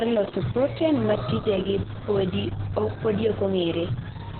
loso protein ma tijegi podi okong'ere